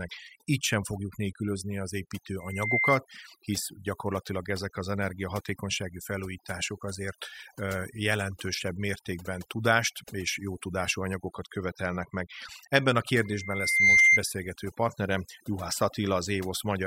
itt sem fogjuk nélkülözni az építő anyagokat, hisz gyakorlatilag ezek az energiahatékonysági felújítások azért jelentősebb mértékben tudást és jó tudású anyagokat követelnek meg. Ebben a kérdésben lesz most beszélgető partnerem Juhász Attila, az Évosz Magyar